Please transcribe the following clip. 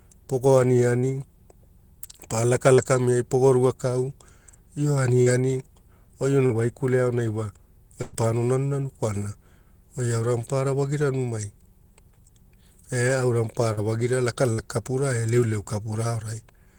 Pogo aniani pa lakalakami ai pogo ruka kau oi aniani goi ono waikulewai aonai wa oi pano nanunanu kwalana oi aura maparara wagira numai. E aura maparara wagira, lakalaka kapura leuleu kapura aori.